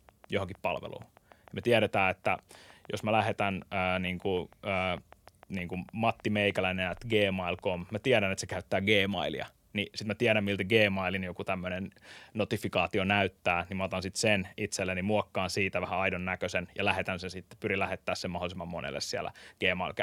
johonkin palveluun. Ja me tiedetään, että jos mä lähetän ää, niinku, ää, niin kuin Matti Meikäläinen at gmail.com, mä tiedän, että se käyttää gmailia, niin sitten mä tiedän, miltä gmailin joku tämmöinen notifikaatio näyttää, niin mä otan sitten sen itselleni, muokkaan siitä vähän aidon näköisen ja lähetän sen sitten, pyrin lähettää sen mahdollisimman monelle siellä gmail-käyttäjälle.